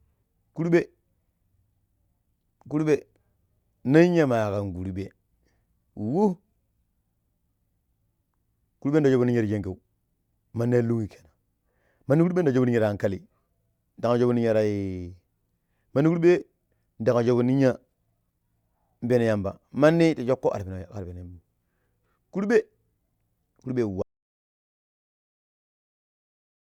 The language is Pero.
kurɓe kurɓe ninya ma kan kurɓe wu! Kurɓe ndan subu ninya ta shengau manti aluun kenan mani kurɓe nda shoovo ninya ta ankali nda shovo niya tai mandi kurɓe ndan shovo ninya mh peno yamba mani ta shokko ar pen ar peno yambam kurɓe, kurɓe wala. sheraani